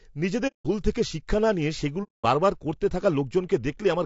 নিজেদের ভুল থেকে শিক্ষা না নিয়ে সেগুলোই বারবার করতে থাকা লোকজনকে দেখলে আমার